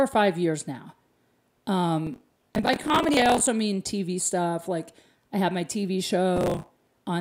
or five years now. Um and by comedy I also mean TV stuff like I have my TV show on